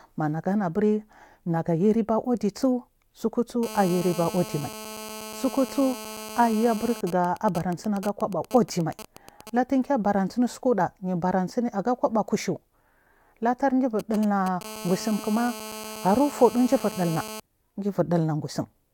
managana bur naga yi riba uɗiga tsukusu auyiri ba uɗimai ayi burr kaburasiniaga kwaba wɗimai tunke barasini tsukuɗa aga kuba kushu katur yibul ɗilns gusi mkma ɗarifuɗu jibur ɗina jibar ɗilna gusim.